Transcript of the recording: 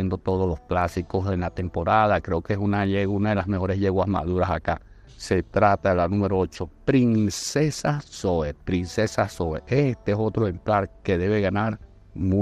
todos los clásicos de la temporada. Creo que es una yegua, una de las mejores yeguas maduras acá. Se trata de la número 8, Princesa Zoe. Princesa Zoe. Este es otro ejemplar que debe ganar muy